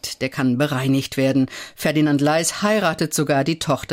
der kann bereinigt werden. Ferdinand Leis heiratet sogar die Tochter